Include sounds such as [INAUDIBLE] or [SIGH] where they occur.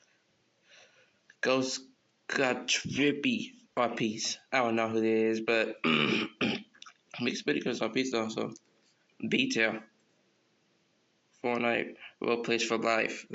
Ghost got trippy RPs. I don't know who it is, but [CLEARS THROAT] mixed video goes RPs also. B tail. Fortnite World place for Life.